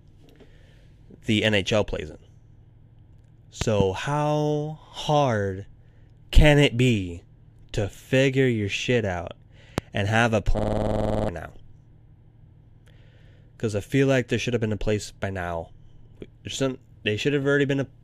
the NHL plays in. So, how hard can it be to figure your shit out and have a plan now? Because I feel like there should have been a place by now. Some, they should have already been a